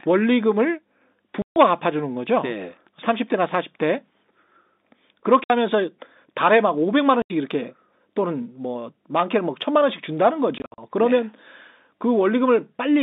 원리금을 부모가 갚아주는 거죠. 네. 30대나 40대. 그렇게 하면서 달에 막 500만 원씩 이렇게 또는 뭐 많게는 뭐 천만 원씩 준다는 거죠. 그러면 네. 그 원리금을 빨리